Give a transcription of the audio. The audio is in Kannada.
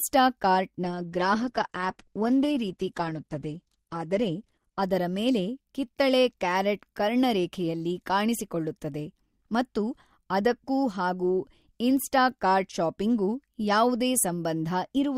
ಇನ್ಸಾಕಾರ್ಟ್ ನ ಗ್ರಾಹಕ ಆ್ಯಪ್‌ ಒಂದೇ ರೀತಿ ಕಾಣುತ್ತದೆ ಆದರೆ ಅದರ ಮೇಲೆ ಕಿತ್ತಳೆ ಕ್ಯಾರೇಟ್‌ ಕರ್ಣರೇಖೆಯಲ್ಲಿ ಕಾಣಿಸಿಕೊಳ್ಳುತ್ತದೆ ಮತ್ತು ಅದಕ್ಕೂ ಹಾಗೂ ಇನ್‌ಸ್ಟಾಕಾರ್ಟ್‌ ಶಾಪಿಂಗ್‌ಗೂ ಯಾವುದೇ ಸಂಬಂಧ